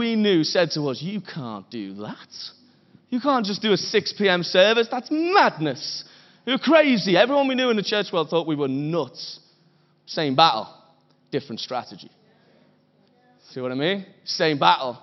we knew said to us, you can't do that. You can't just do a 6 p.m. service. That's madness. You're crazy. Everyone we knew in the church world thought we were nuts. Same battle, different strategy. See what I mean? Same battle,